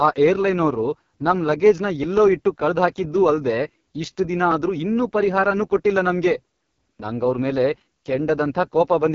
ಆ ಏರ್ಲೈನೋರು ನಮ್ ಲಗೇಜ್ನ ಎಲ್ಲೋ ಇಟ್ಟು ಕಳ್ದ್ಹಾಕಿದ್ದೂ ಅಲ್ದೇ ಇಷ್ಟ್ ದಿನ ಆದ್ರೂ ಇನ್ನೂ ಪರಿಹಾರನೂ ಕೊಟ್ಟಿಲ್ಲ ನಮ್ಗೆ.. ನಂಗವ್ರ್ ಮೇಲೆ ಕೆಂಡದಂಥ ಕೋಪ